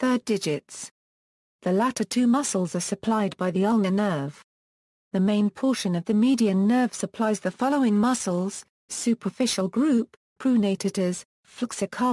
third digits. The latter two muscles are supplied by the ulnar nerve. The main portion of the median nerve supplies the following muscles, superficial group, pronator teres, flexor carpi